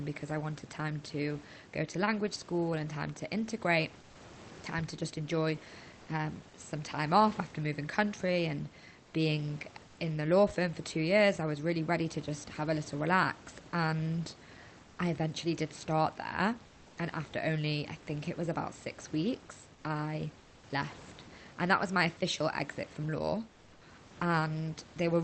because I wanted time to go to language school and time to integrate, time to just enjoy um, some time off after moving country and being in the law firm for two years. I was really ready to just have a little relax and I eventually did start there and after only I think it was about 6 weeks I left and that was my official exit from law and they were